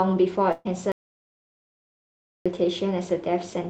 long before a cancer reputation as a death